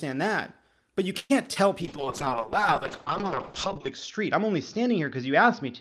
that. But you can't tell people it's not allowed. Like, I'm on a public street. I'm only standing here because you asked me